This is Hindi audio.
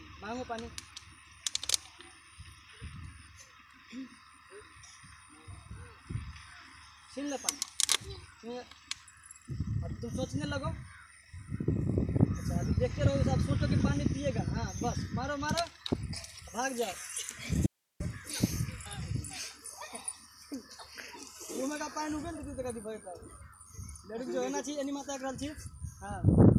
मांगो पानी छीन ले पानी और तुम सोचने लगो अच्छा अभी देखते रहो साहब सोचो कि पानी पिएगा हाँ बस मारो मारो भाग जाओ घूमे का पानी उगे उगल तो कभी भर लड़की जो है ना छी एनी माता एक थी हाँ उगे